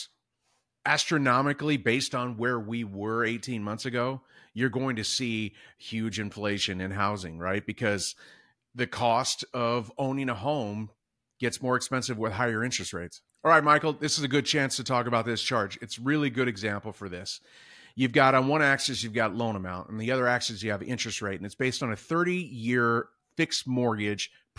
astronomically based on where we were 18 months ago, you're going to see huge inflation in housing, right? Because the cost of owning a home gets more expensive with higher interest rates. All right, Michael, this is a good chance to talk about this charge. It's really good example for this. You've got on one axis you've got loan amount, and the other axis you have interest rate, and it's based on a 30-year fixed mortgage,